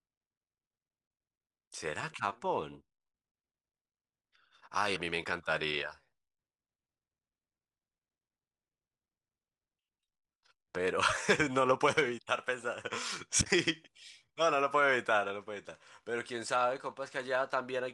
¿Será que Japón? Ay, mí me encantaría. pero no lo puedo evitar pensar. Sí. No, no lo puedo evitar, no lo puedo evitar. Pero quién sabe, compas, que allá también hay